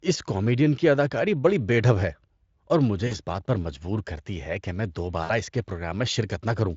اس comedian کی اداکاری بڑی بے ڈھب ہے اور مجھے اس بات پر مجبور کرتی ہے کہ میں دوبارہ اس کے پروگرام میں شرکت نہ کروں۔